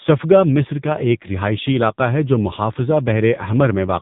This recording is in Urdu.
سفگا مصر کا ایک رہائشی علاقہ ہے جو محافظہ بحر احمر میں